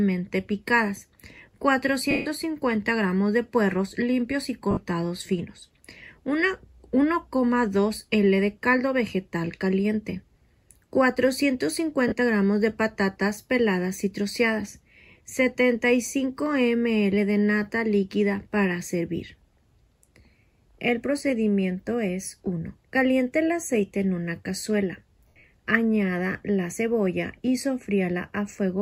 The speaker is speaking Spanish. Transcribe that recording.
finamente picadas, 450 gramos de puerros limpios y cortados finos, 1,2 L de caldo vegetal caliente, 450 gramos de patatas peladas y troceadas, 75 ml de nata líquida para servir. El procedimiento es 1. Caliente el aceite en una cazuela. Añada la cebolla y sofríala a fuego